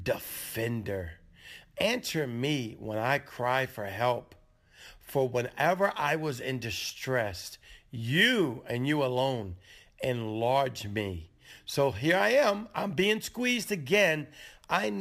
defender. Answer me when I cry for help. For whenever I was in distress, you and you alone enlarge me. So here I am. I'm being squeezed again. I